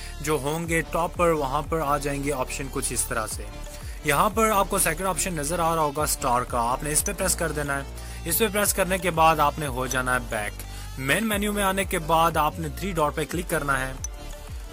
جو ہوں گے ٹاپ پر وہاں پر آ جائیں گے آپشن کچھ اس طرح سے یہاں پر آپ کو سیکنڈ آپشن نظر آ رہا ہوگا سٹار کا آپ نے اس پہ پریس کر دینا ہے اس پہ پریس کرنے کے بعد آپ نے ہو جانا ہے بیک مین مینیو میں آنے کے بعد آپ نے تھری ڈاٹ پہ کلک کرنا ہے